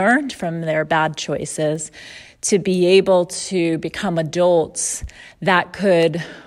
learn from their bad choices, to be able to become adults that could